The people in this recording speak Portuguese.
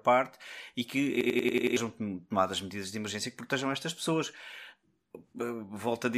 parte e que, sejam tomadas medidas de emergência que protejam estas pessoas. Eh, volto a